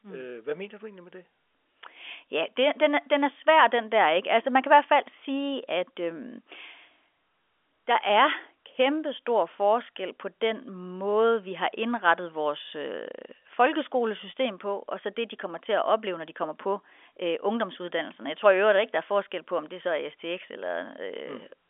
Mm. Øh, hvad mener du egentlig med det? Ja, det, den, den er svær, den der, ikke? Altså, man kan i hvert fald sige, at øhm, der er kæmpe stor forskel på den måde, vi har indrettet vores øh, folkeskolesystem på, og så det, de kommer til at opleve, når de kommer på øh, ungdomsuddannelserne. Jeg tror i øvrigt ikke, der er forskel på, om det så er STX eller øh, mm.